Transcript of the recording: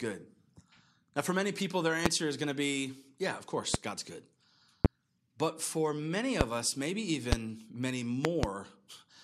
good? Now, for many people, their answer is going to be, yeah, of course, God's good. But for many of us, maybe even many more,